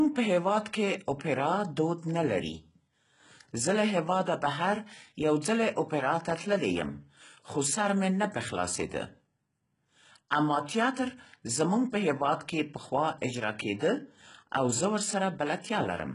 په هېواد کې اوپېرا دود نه لري. زه له هېواده بهر یو ځلې اوپېرا ته تللې یم خو سر مې نه پرې خلاصېده. اما تیاتر زموږ په هېواد کې پخوا اجرأ کېده او زه ورسره بلدتیا لرم